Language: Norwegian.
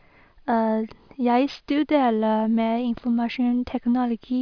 Jeg studerer med informasjonsteknologi.